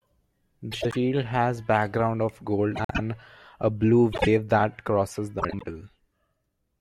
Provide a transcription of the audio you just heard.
The shield has background of gold and a blue wave that crosses the middle.